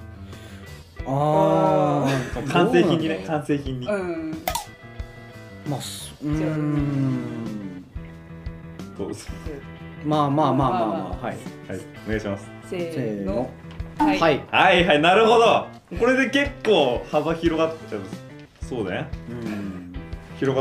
ああ完成品にね完成品に、うん、まあうんどうぞまあまあまあまあまあ、はい、はい、お願いしますせーのはい、はいはいなるほどこれで結構幅広がっちゃうそうだねうん広